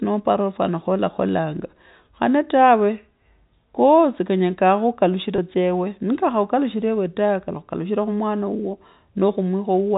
nopari ori fwana khalokholonga khane tawe, koosi kanyela kakhukhukalishira tse ewe, nikakhakhulukulishira ewe mwene tawe kalakhukalisha khu mwana wuuo, nuuo khumwikho wuuo